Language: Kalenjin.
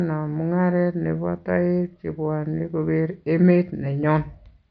mugaret nebo taek chebwane koker emet nenyon